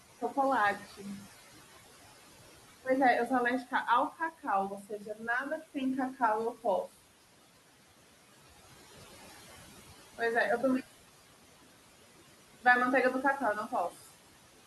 Chocolate. Pois é, eu sou alérgica ao cacau, ou seja, nada que tem cacau eu posso. Pois é, eu também. Vai manteiga do cacau, eu não posso.